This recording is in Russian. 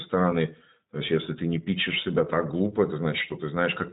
стороны. То есть, если ты не пичешь себя так глупо, это значит, что ты знаешь как